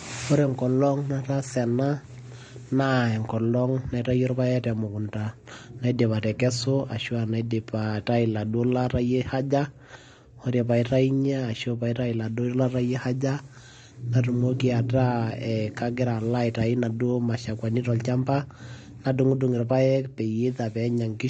ore enkolong' nataasa ena naa enkolong' naitayio irpaek te mukunta. naidip atakesu, ashu aa naidip aitayu iladuoo laatayie haja, ore pee atayunye ashu pe aitayu iladuoo laatayie haja, natumoki ataa, kagira alo aitayu imushkwani tolchampa. nadung'idung' irpaek, eitherv pee enya